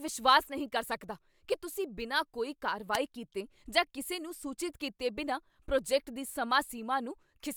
ਵਿਸ਼ਵਾਸ ਨਹੀਂ ਕਰ ਸਕਦਾ ਕੀ ਤੁਸੀਂ ਬਿਨਾਂ ਕੋਈ ਕਾਰਵਾਈ ਕੀਤੇ ਜਾਂ ਕਿਸੇ ਨੂੰ ਸੂਚਿਤ ਕੀਤੇ ਬਿਨਾਂ ਪ੍ਰੋਜੈਕਟ ਦੀ ਸਮਾਂ ਸੀਮਾ ਨੂੰ